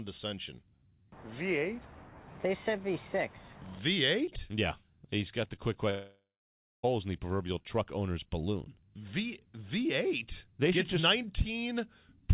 condescension. V8? They said V6. V8? Yeah. He's got the quick questions. holes in the proverbial truck owner's balloon. V V8? They Gets just 19